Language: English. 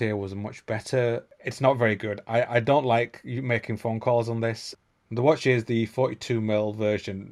was much better. It's not very good. I, I don't like making phone calls on this. The watch is the 42mm version.